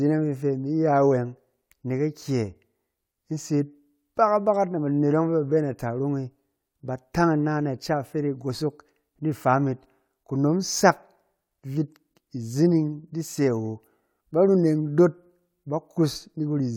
zen e yɔng fɛ imi da fɛ in ya wɛng, nɛk akyɛ in se yit bakat bakat na banet yɔng fɛ ba bɛ na tá irong e, ba tang ina na aca afet e gosok ni fam yit, kunom sak vit izining di sɛ wo. Baruneng doot ba kus na kiri